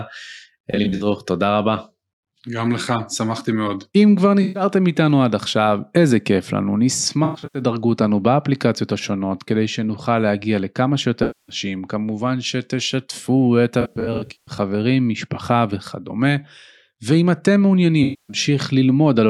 אלי מזרוך, תודה רבה. גם לך, שמחתי מאוד. אם כבר נשארתם איתנו עד עכשיו, איזה כיף לנו, נשמח שתדרגו אותנו באפליקציות השונות כדי שנוכל להגיע לכמה שיותר אנשים, כמובן שתשתפו את הפרק עם חברים, משפחה וכדומה. ואם אתם מעוניינים להמשיך ללמוד על